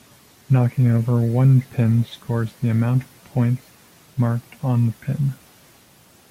Knocking over one pin scores the amount of points marked on the pin.